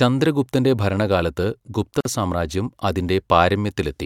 ചന്ദ്രഗുപ്തന്റെ ഭരണകാലത്ത് ഗുപ്ത സാമ്രാജ്യം അതിന്റെ പാരമ്യത്തിലെത്തി.